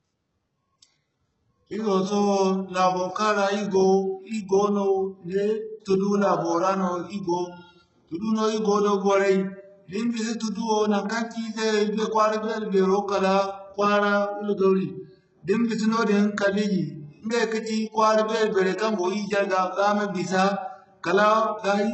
Ir wo sohõ laabo kaŋ ra ir go, ir goono ne Tudu laabo ra no ir go da goray. Din bisa Tuduwo naŋkaŋ ci ir se kwaara beeri-beero kala kwaara kilgori, din bisa noodin kala Digi ɲgay kaci kwaara beeri-beero kaŋgo ir jarga ga ma bisa kala, Gayi,